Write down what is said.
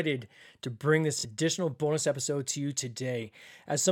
to bring this additional bonus episode to you today. As some